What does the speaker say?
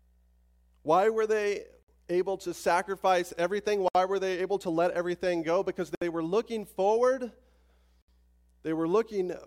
Why were they able to sacrifice everything? Why were they able to let everything go? Because they were looking forward. They were looking